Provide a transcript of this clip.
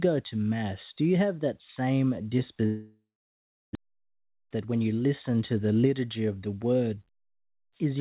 go to Mass, do you have that same disposition that when you listen to the liturgy of the word, is